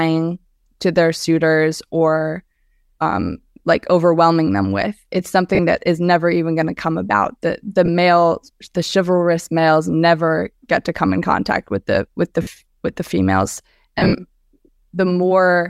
to their suitors or um like overwhelming them with it's something that is never even going to come about the the male the chivalrous males never get to come in contact with the with the with the females and the more